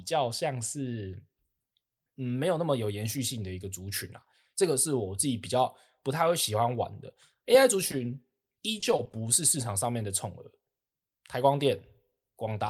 较像是嗯，没有那么有延续性的一个族群啊，这个是我自己比较。不太会喜欢玩的 AI 族群依旧不是市场上面的宠儿，台光电、广